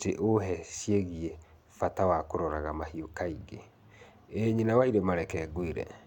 uhe ciĩgiĩ bata wa kũroraga mahiũ kaingĩ. Ĩĩ nyina wa Irĩma reke ngwĩre,